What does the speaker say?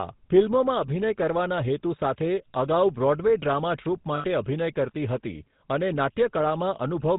ફિલ્મોમાં અભિનય કરવાના હેતુ સાથે, અગાઉ બ્રોડવે ડ્રામા ટ્રુપ માટે અભિનય કરતી હતી અને નાટ્યકળામાં અનુભવ